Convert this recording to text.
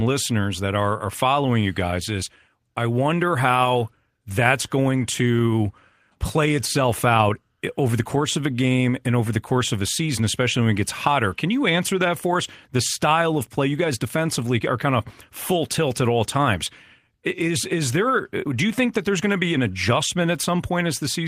listeners that are, are following you guys is I wonder how that's going to play itself out over the course of a game and over the course of a season, especially when it gets hotter. Can you answer that for us? The style of play, you guys defensively are kind of full tilt at all times. Is is there? Do you think that there's going to be an adjustment at some point as the season